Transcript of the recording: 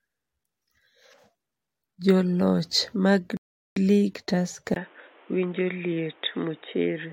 Joloch mag lig Tusker winjo liet, Muchiri